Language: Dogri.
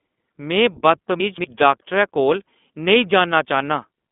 में बदतमीज डाक्टरै कोल नेईं जाना चाह्न्नां।